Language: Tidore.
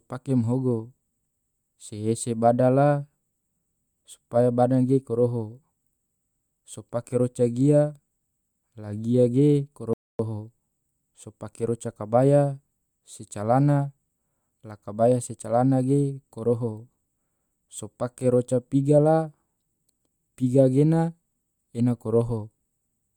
pake mahogo se ese bada la supaya bada ge koroho, so pake roca gia la gia ge koroho, so pake roca kabaya se calana la kabaya se calana koroho, so pake roca piga la piga gena ena koroho.